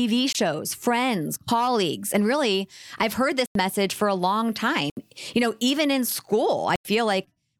TV shows, friends, colleagues, and really, I've heard this message for a long time. You know, even in school, I feel like